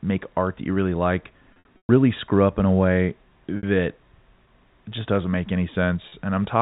make art that you really like really screw up in a way that just doesn't make any sense. And I'm talking